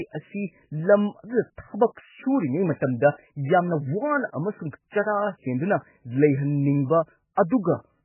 ꯑꯁꯤ ꯂꯝ ꯑꯗꯨꯗ ꯊꯕꯛ ꯁꯨꯔꯤꯉꯩ ꯃꯇꯝꯗ ꯌꯥꯝꯅ ꯋꯥꯅ ꯑꯃꯁꯨꯡ ꯆꯔꯥ ꯍꯦꯟꯗꯨꯅ ꯂꯩꯍꯟꯅꯤꯡꯕ ꯑꯗꯨꯒ